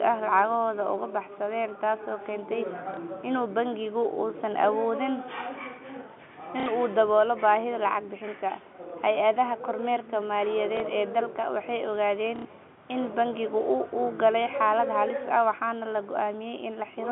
ah lacagahooda uga baxsadaan taasoo keenta in bangigu uusan awoodin in uu daboolo baahida lacag bixinta. Hay’adaha kormeerka maaliyadeed ee dalka waxay ogaadeen in bangigu uu galay xaalad halis ah waxaana la go’aamiyay in la xiro